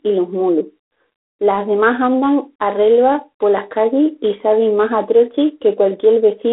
i los mulus. Las demás andan a relva polas callis i sabin más atrochis que qualquiel vezinu